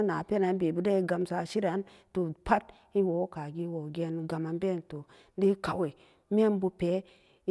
napenanbebuden egamseshiran to pat iwo ka'gi iwo geen gamon to indai kawe membupe